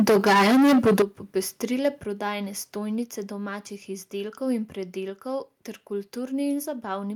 Dogajanje bodo popestrile prodajne stojnice domačih izdelkov in pridelkov ter kulturni in zabavni